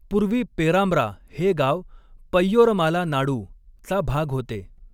पूर्वी 'पेरांब्रा' हे गाव 'पय्योरमाला नाडू'चा भाग होते.